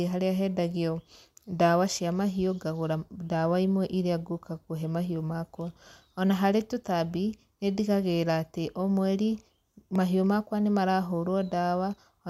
harĩa hendagio ndawa cia mahiũ ngagũra ndawa imwe irĩa ngũka kũhe mahiũ makwa. O na harĩ tũtambi nĩ ndigagĩrĩra atĩ o mweri mahiũ makwa nĩ marahũrwo ndawa o